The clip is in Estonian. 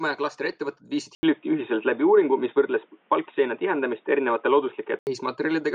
puitmajaklastri ettevõtted viisid hiljuti ühiselt läbi uuringu, mis võrdles palkseina tihendamist erinevate looduslike ja tehismaterjalidega